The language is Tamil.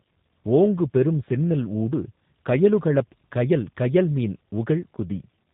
ஓங்கு பெரும்செந்நெல் ஊடு கயலுகளப் கயல் கயல்மீன் உகள் குதி